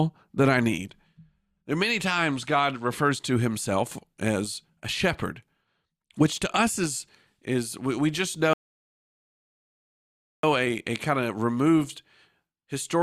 that I need. There are many times God refers to himself as a shepherd, which to us is, is we, we just know a, a kind of removed historical